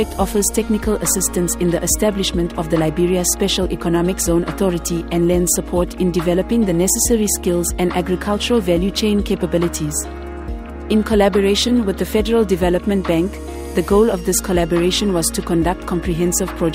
offers technical assistance in the establishment of the Liberia Special Economic Zone Authority and lends support in developing the necessary skills and agricultural value chain capabilities. In collaboration with the Federal Development Bank, the goal of this collaboration was to conduct comprehensive project